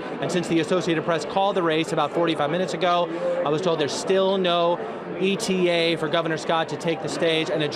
and since the Associated Press called the race about 45 minutes ago. I was told there's still no ETA for Governor Scott to take the stage and